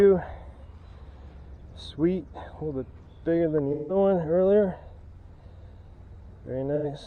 sweet, a little bit bigger than one earlier. Very nice.